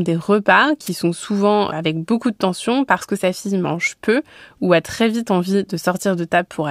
des repas qui sont souvent avec beaucoup de tension parce que sa fille mange peu ou a très vite envie de sortir de table pour